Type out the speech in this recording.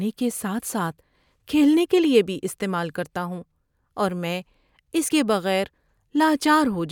کے ساتھ ساتھ کھیلنے کے لیے بھی استعمال کرتا ہوں اور میں اس کے بغیر لاچار ہو